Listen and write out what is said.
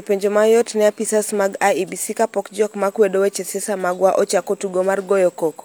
penjo mayot ne apisas mag IEBC kapok jok ma kwedo weche siasa magwa ochako tugo mar goyo koko.